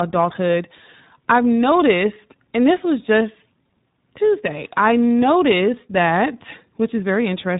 adulthood, I've noticed, and this was just Tuesday, I noticed that, which is very interesting.